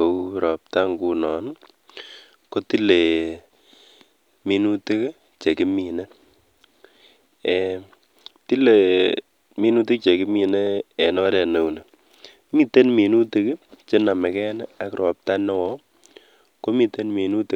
kou ropta ngunon kotile minutik chekimine eeh tile minutik chekimine en oret neuni miten minutik chenomekeni ak ropta neo, komiten minutik